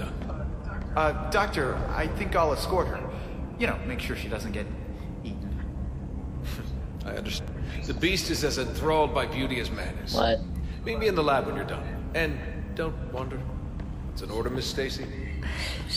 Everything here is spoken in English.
done. Uh, doctor, I think I'll escort her. You know, make sure she doesn't get eaten. I understand. The beast is as enthralled by beauty as man is. What? Meet me in the lab when you're done. And don't wander it's an order, Miss Stacy?